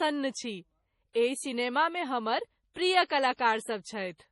प्रसन्न छी। एहि सिनेमामे हमर प्रिय कलाकारसभ छथि।